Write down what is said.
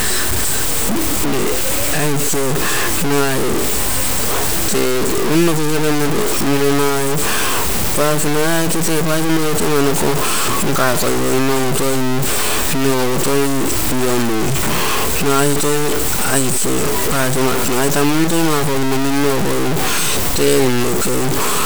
Tee aike nagai tee ung nokegere miro nagai poake nagai tee paiga aike amanoke nka-koipogino egu toi mm nnego egu toi iomui, nagai toi aike paake tamu omi toi makogino minno apogim tee ung nokeu,